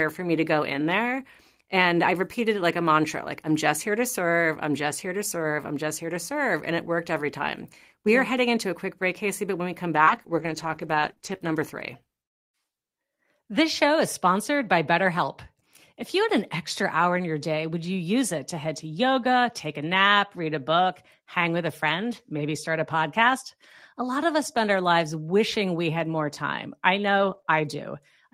for me to go in there and I repeated it like a mantra, like, I'm just here to serve, I'm just here to serve, I'm just here to serve. And it worked every time. We are heading into a quick break, Casey, but when we come back, we're going to talk about tip number three. This show is sponsored by BetterHelp. If you had an extra hour in your day, would you use it to head to yoga, take a nap, read a book, hang with a friend, maybe start a podcast? A lot of us spend our lives wishing we had more time. I know I do.